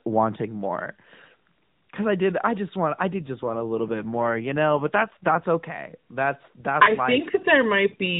wanting more. Cause I did, I just want, I did just want a little bit more, you know. But that's that's okay. That's that's. I life. think there might be